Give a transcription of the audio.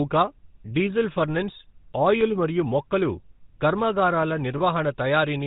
ఊక, diesel furnace oil మరియు మొక్కలు కర్మాగారాల నిర్వహణ తయారీని